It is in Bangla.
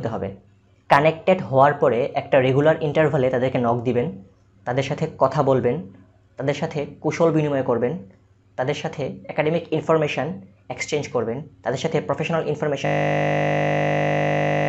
হতে হবে কানেক্টেড হওয়ার পরে একটা রেগুলার ইন্টারভালে তাদেরকে নক দিবেন তাদের সাথে কথা বলবেন তাদের সাথে কুশল বিনিময় করবেন তাদের সাথে একাডেমিক ইনফরমেশান এক্সচেঞ্জ করবেন তাদের সাথে প্রফেশনাল ইনফরমেশান